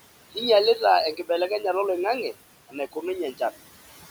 kinyialita enkibelekenyata oloingange enaikununye enchan.